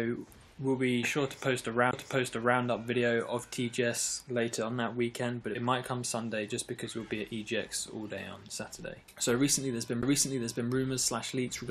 we'll be sure to post a roundup video of TGS later on that weekend, but it might come Sunday just because we'll be at EGX all day on Saturday. So recently there's been rumours slash leaks